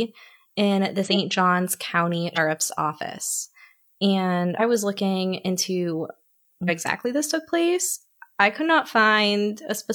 in the St. John's County Sheriff's Office. And I was looking into exactly this took place. I could not find a